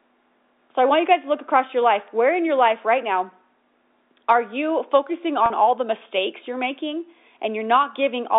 So I want you guys to look across your life. Where in your life right now are you focusing on all the mistakes you're making and you're not giving all